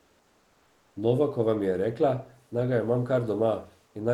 Novakova mi je rekla, naj ga imam kar doma in